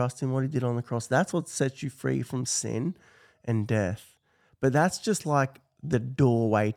trust in what he did on the cross. That's what sets you free from sin and death. But that's just like the doorway